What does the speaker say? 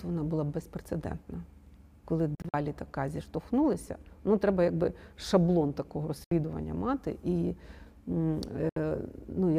вона була безпрецедентна, коли два літака зіштовхнулися. Ну, треба якби шаблон такого розслідування мати і е, ну,